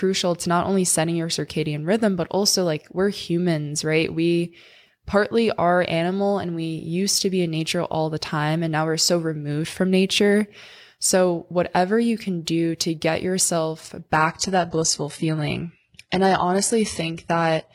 crucial to not only setting your circadian rhythm, but also like we're humans, right? We partly are animal and we used to be in nature all the time. And now we're so removed from nature. So whatever you can do to get yourself back to that blissful feeling. And I honestly think that